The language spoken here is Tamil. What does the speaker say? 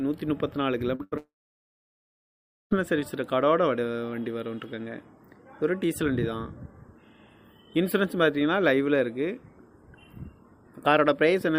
நூற்றி முப்பத்தி நாலு கிலோமீட்டர் நேஷனல் சர்வீஸ் ரெக்கார்டோட வட வண்டி வரும்ன்ட்ருக்கங்க ஒரு டீசல் வண்டி தான் இன்சூரன்ஸ் பார்த்தீங்கன்னா லைவில் இருக்குது காரோட ப்ரைஸ் என்ன